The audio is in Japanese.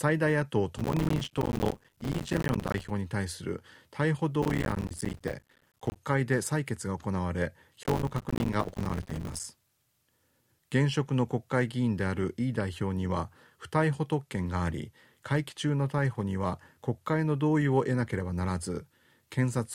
最大野党共に民主党のイ・ジェミョン代表に対する逮捕同意案について国会で採決が行われ票の確認が行われています現職の国会議員であるイ代表には不逮捕特権があり会期中の逮捕には国会の同意を得なければならず検察